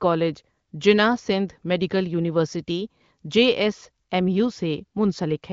college Jinnah Sindh medical university J S M U سے منسلک